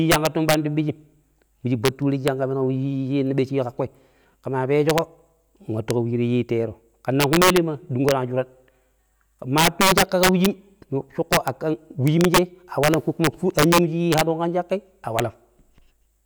shinƙa ta tumɓani-tumɓichim wuci Bature shi ɓechi chinna ƙaƙƙoiƙema pechuƙo wattu ƙa wuci ta yeero ƙen ndang ƙuma elemmo ɗunƙo tag shuraan, ƙema pecchuko ƙe ƙashikei mun shuƙƙo akan wucimmije a walam ko anyeem shii haduƙo shaƙƙei a walaam